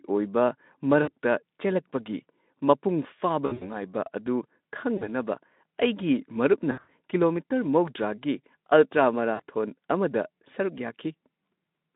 ꯑꯣꯏꯕ ꯃꯔꯛꯇ ꯆꯦꯜꯂꯛꯄꯒꯤ ꯃꯄꯨꯡ ꯐꯥꯕ ꯅꯨꯡꯉꯥꯏꯕ ꯑꯗꯨ ꯈꯪꯅꯅꯕ ꯑꯩꯒꯤ ꯃꯔꯨꯞꯅ ꯀꯤꯂꯣꯃꯤꯇꯔ ꯹꯰ꯒꯤ ꯑꯜꯇ꯭ꯔꯥ-ꯃꯥꯔꯥꯊꯣꯟ ꯑꯃꯗ ꯁꯔꯨꯛ ꯌꯥꯈꯤ ꯫